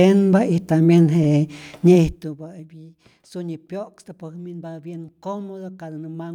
kenpa y tambien je nyä'ijtupä sunyi pyo'kstäk por minpa bien comodo, ka tä nä